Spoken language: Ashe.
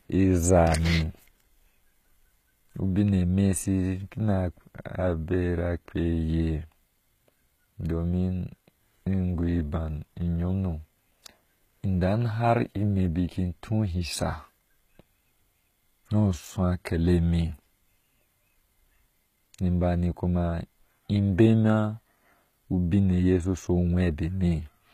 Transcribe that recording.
izame ubin emeh sin inkina a bara a kpea eye domin ni ingo iban inyom no idan har in ime i bil in tú isa no asu a kele mehni bani kuma inbema ubin eye shu sho o webe me,